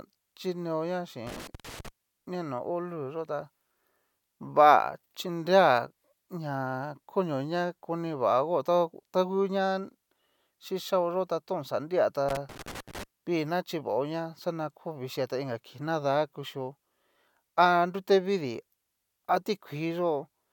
chineoña xin ni no ho luz yó tá va chi nrea ña konioo ña konivago ta ngu ña xhixaoyó to ho xa nria tá vii nachivaoña xa na ko vixhia ta inka kii nada kuchó ha nrute vidii a tikuii yó